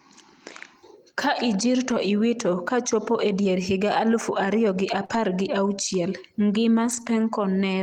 Ka ijir to iwito' kachopo e dier higa aluf ariyo gi apar gi auchiel, ngima Spencon ne